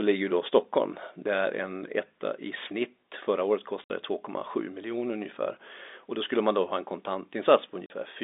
ligger ju då Stockholm där en etta i snitt förra året kostade 2,7 miljoner ungefär. Och då skulle man då ha en kontantinsats på ungefär